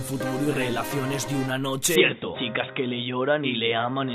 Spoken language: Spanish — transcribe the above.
futuro y relaciones de una noche. Cierto. Chicas que le lloran y le aman